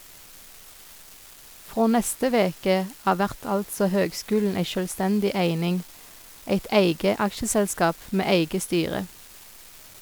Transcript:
Frå neste veke av vert altså høgskulen ei sjølvstendig eining, eit eige aksjeselskap med eige styre.